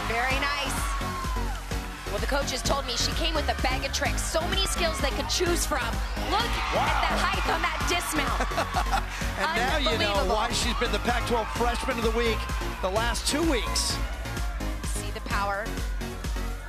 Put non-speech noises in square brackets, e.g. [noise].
Very nice. Well, the coaches told me she came with a bag of tricks. So many skills they could choose from. Look wow. at the height on that dismount. [laughs] and now you know why she's been the Pac-12 freshman of the week the last two weeks. See the power